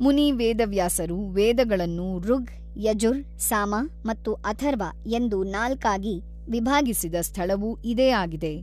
ಮುನಿ ವೇದವ್ಯಾಸರು ವೇದಗಳನ್ನು ಋಗ್, ಯಜುರ್, ಸಾಮ ಮತ್ತು ಅಥರ್ವ ಎಂದು ನಾಲ್ಕಾಗಿ ವಿಭಾಗಿಸಿದ ಸ್ಥಳವೂ ಇದೇ ಆಗಿದೆ.